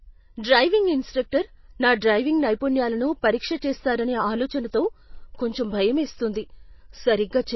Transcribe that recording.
Driving instructor నా driving నైపుణ్యాలను పరీక్ష చేస్తారనే ఆలోచనతో కొంచెం భయమేస్తుంది. సరిగ్గా